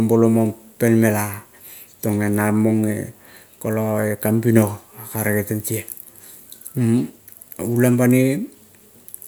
sombolomong pel mela-ah tong eh namong eh, kolo eh, kambinogo el karege tente. Gulang banoi